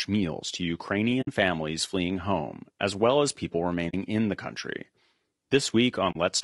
meals to Ukrainian families fleeing home, as well as people remaining in the country. This week on Let's